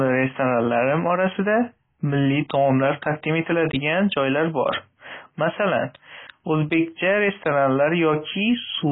restoranlarim orasida milliy taomlar taqdim etadigan joylar bor, masalan, o‘zbekcha restoranlar yoki